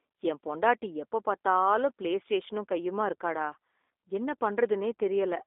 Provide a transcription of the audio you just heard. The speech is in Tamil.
என் பொண்டாட்டி எப்போப் பார்த்தாலும் பிலேஸ்டேஷனும் கையுமா இருக்கா டா. என்ன பண்ணுறதுன்னே தெரியல!